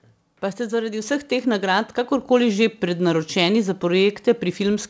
Pa ste zaradi vseh teh nagrad kakor koli že prednaročeni za projekte pri Filmskem